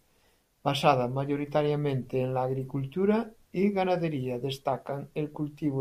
Basada mayoritariamente en la agricultura y ganadería destacan el cultivo